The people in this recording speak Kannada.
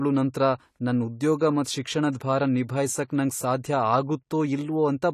ನಂತ್ರ ನನ್ ಉದ್ಯೋಗ ಮತ್ ಶಿಕ್ಷಣದ್ ಭಾರನ್ ನಿಭಾಯಿಸಕ್ ನಂಗ್ ಸಾಧ್ಯ ಆಗುತ್ತೋ ಇಲ್ವೋ ಅಂತ